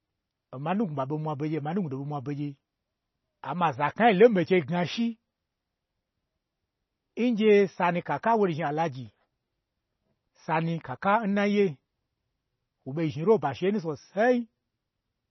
Oma nugnwu ɓa ɓei mwa begye omanugnwudo ɓa ɓei mwa begye, amma zaknai lon mii ɓo chei gnashi, n gye sani lakan wonu zhni alahaji sani kaka n nay wo ɓo zhni roba shei nu sosai,